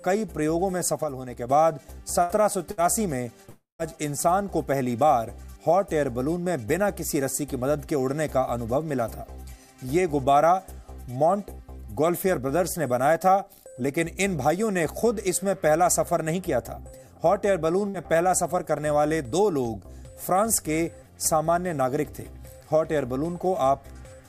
कई प्रयोगों में सफल होने के बाद सत्रह में आज इंसान को पहली बार हॉट एयर बलून में बिना किसी रस्सी की मदद के उड़ने का अनुभव मिला था ये गुब्बारा मॉन्ट गोल्फियर ब्रदर्स ने बनाया था लेकिन इन भाइयों ने खुद इसमें पहला सफ़र नहीं किया था हॉट एयर बलून में पहला सफ़र करने वाले दो लोग फ्रांस के सामान्य नागरिक थे हॉट एयर बलून को आप